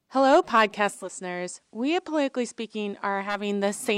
Hello, podcast listeners. We at Politically Speaking are having the same